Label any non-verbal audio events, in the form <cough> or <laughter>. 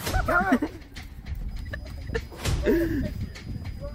<laughs> Sorry about